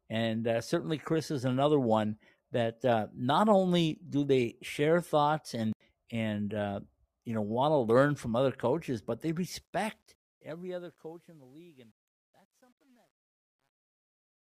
and uh, certainly Chris is another one, that uh, not only do they share thoughts and, and, uh, you know, want to learn from other coaches, but they respect every other coach in the league. And that's something that I think just